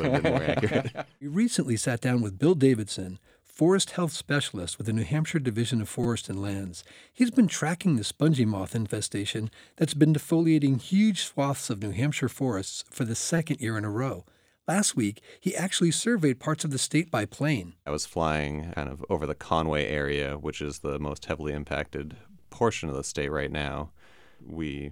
would have been more accurate. We recently sat down with Bill Davidson, forest health specialist with the New Hampshire Division of Forest and Lands. He's been tracking the spongy moth infestation that's been defoliating huge swaths of New Hampshire forests for the second year in a row. Last week, he actually surveyed parts of the state by plane. I was flying kind of over the Conway area, which is the most heavily impacted portion of the state right now we